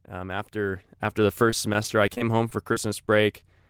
um, after after the first semester i came home for christmas break